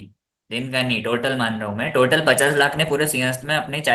दिन का नहीं टोटल मान रहा हूँ मैं टोटल पचास लाख ने पूरे सिंहस्थ में अपनी चाय